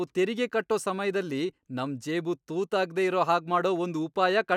ತೆರಿಗೆ ಕಟ್ಟೋ ಸಮಯ್ದಲ್ಲಿ ನಮ್ ಜೇಬು ತೂತಾಗ್ದೇ ಇರೋ ಹಾಗ್ಮಾಡೋ ಒಂದ್ ಉಪಾಯ